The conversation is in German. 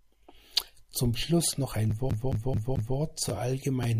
Zum Schluss noch ein Wort zur allgemeinen